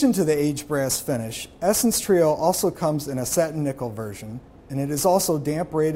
to the aged brass finish, Essence Trio also comes in a satin nickel version, and it is also damp rated